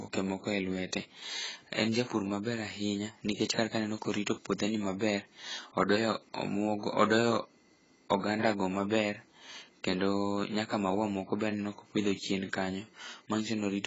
oboke moko e lwete ,en japur maber ahinya nikech kar ka aneo korito puodhe ni maber ,odoyo oganda gi maber kendo nyaka maua moko be aneno kopidho chien kanyo manyiso ni